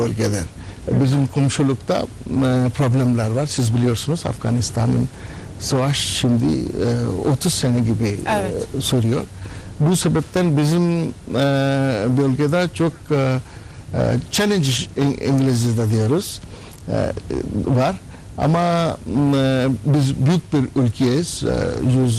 bölgeden. Bizim komşulukta e, problemler var. Siz biliyorsunuz Afganistan'ın savaş şimdi e, 30 sene gibi evet. e, sürüyor. Bu sebepten bizim e, bölgede çok e, e challenge İngilizce'de diyoruz e, var. Ama e, biz büyük bir ülkeyiz. E,